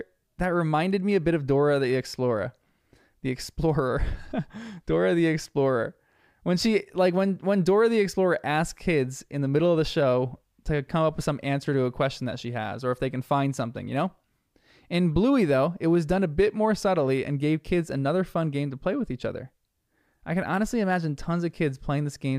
that reminded me a bit of Dora the Explorer. The Explorer. Dora the Explorer. When she like when when Dora the Explorer asks kids in the middle of the show to come up with some answer to a question that she has or if they can find something, you know? In Bluey, though, it was done a bit more subtly and gave kids another fun game to play with each other. I can honestly imagine tons of kids playing this game